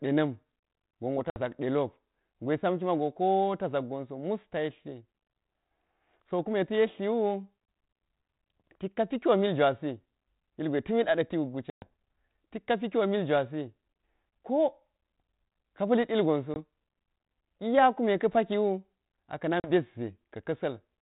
da na̱m gon wo ta zak de lop gwe samki maho koo ta zak gon so, mus ta yetli, so kume te yetli wu tak kapi kyo mil jwasi ilgwe ta̱mi ɗa ɗa̱ tiwu gu ca tik ka pi kyo mil jwasi ilgwe ta̱mi ɗa ɗa̱ tiwu gu ca tik ka pi kyo mil jwasi ko ka pa̱lit ilgonso iya kume ka̱ pakiwu aka nak bet ze ka̱ ka̱sa̱l